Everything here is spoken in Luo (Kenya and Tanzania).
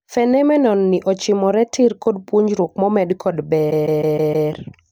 Phenomenon ni ochimore tiir kod puonjruok momed kod ber.